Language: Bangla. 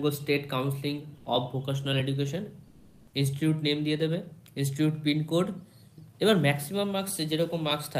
state counselling of vocational education institute name দিয়ে দেবে ইনস্টিটিউট পিনকোড এবার ম্যাক্সিমাম মার্কস যেরকম মার্কস